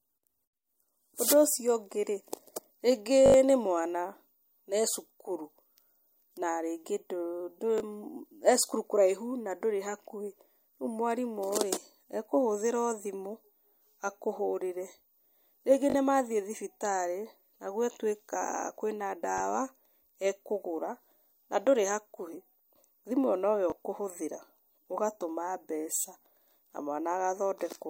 Ũndũ ũcio ũngĩ rĩ, rĩngĩ nĩ mwana, ee cukuru, na rĩngĩ, ndũrĩ, ee cukuru kũraihu, na ndũrĩ hakuhĩ, rĩu mwarimũ ĩĩ, ekũhũthĩra o thimũ, akũhũrĩre. Rĩngĩ nĩ mathiĩ thibitarĩ, na gwatuĩka kwĩna ndawa, ekũgũra, na ndũrĩ hakuhĩ, thimũ ĩyo no yo ũkũhũthĩra, ũgatũma mbeca na mwana agathondekwo